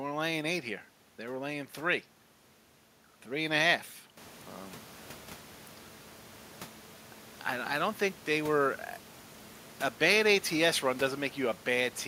weren't laying eight here. They were laying three three and a half. Um, I, I don't think they were eh, a bad ATS run doesn't make you a bad